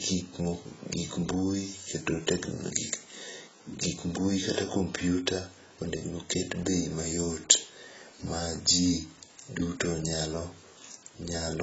gik moko gik mbui gik mbui kata kompyuta onego oket bei ma yot ma ji duto nyalo